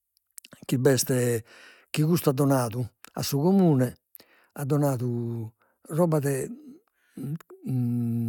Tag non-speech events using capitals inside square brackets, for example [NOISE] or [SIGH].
chi b'est chi custu at donadu a su comune, at donadu roba de [HESITATION]